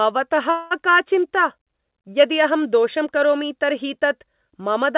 भवतः का चिन्ता? यदि अहं दोषं करोमि तर्हि तत् मम